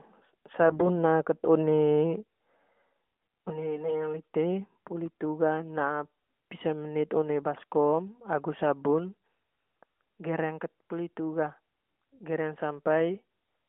sabun na ket one dite poli hitu ga naa kat pisa menit one baskom agu sabun gereng ket poli hitu ga gereng sampai